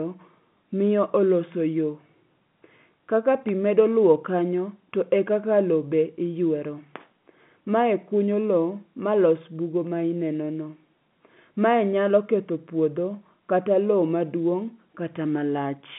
miyo oloso yo. Kaka pi medo luwo kanyo to e kaka lo be iywero. Mae kunyo lo malos bugo maineno no, mae nyalo ketho puodho kata lo maduong' kata malach.